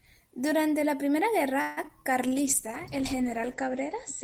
Durante la primera guerra Carlista, el general Cabrera se